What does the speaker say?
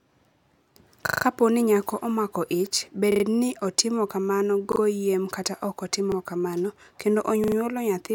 Kapo ni nyako omako ich, bed ni otimo kamano goyiem kata ok otimo kamano, kendo onyuolo nyathi